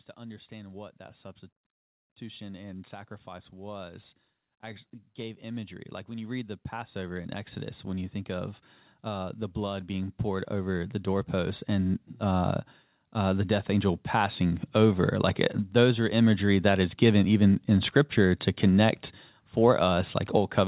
to understand what that substitution and sacrifice was. Actually, gave imagery like when you read the Passover in Exodus, when you think of uh, the blood being poured over the doorposts and uh, uh, the death angel passing over. Like it, those are imagery that is given even in scripture to connect for us, like old covenant,